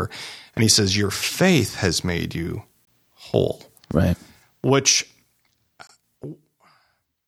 and he says, Your faith has made you whole. Right. Which